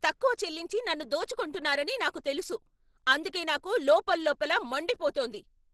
తక్కువ చెల్లించి నన్ను దోచుకుంటున్నారని నాకు తెలుసు, అందుకే నాకు లోపల్లోపల మండిపోతోంది.